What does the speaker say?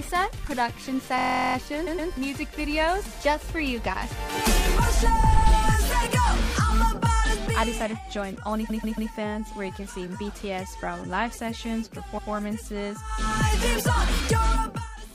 set, production sessions, music videos, just for you guys. I decided to join OnlyFans where you can see BTS from live sessions, performances,